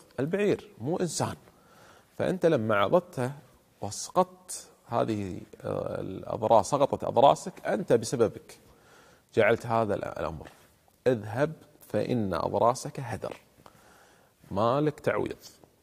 البعير مو انسان فانت لما عضته وسقطت هذه آه، الاضراس سقطت اضراسك انت بسببك جعلت هذا الامر اذهب فان اضراسك هدر مالك تعويض